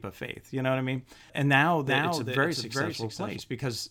of faith you know what i mean and now that it's a very successful place because